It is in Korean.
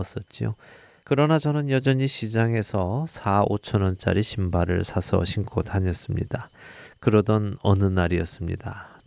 넘었었지요. 그러나 저는 여전히 시장에서 4, 5천 원짜리 신발을 사서 신고 다녔습니다. 그러던 어느 날이었습니다.